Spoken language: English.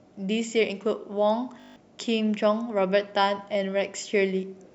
this year include Wong Kin Jong Robert Tan and Rex Shelley